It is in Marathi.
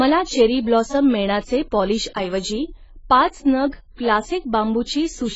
मला चेरी ब्लॉसम मेणाचे पॉलिशऐवजी पाच नग क्लासिक बांबूची सुशी